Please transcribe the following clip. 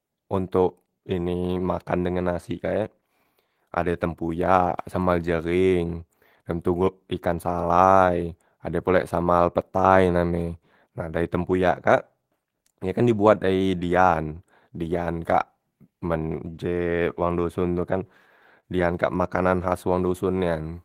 ontok ini makan dengan nasi kak ye ade tempuyak, samal jering, dem tu gho ikan salai, ade pulek samal petai name e. Nah dari tempuyak kak ye kan diboat dayi dian, dian kak men je wang doson tu kan dian kak makanan khas wang doson nian,